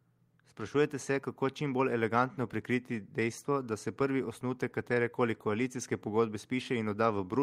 Sprašujete se, kako čim bolj elegantno prikriti dejstvo, da se prvi osnutek katere koli koalicijske pogodbe spiše in odda v